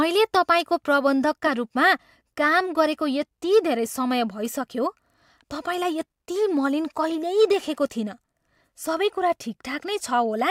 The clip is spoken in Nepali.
मैले तपाईँको प्रबन्धकका रूपमा काम गरेको यति धेरै समय भइसक्यो, तपाईँलाई यति मलिन कहिल्यै देखेको थिइनँ। सबै कुरा ठिकठाक नै छ होला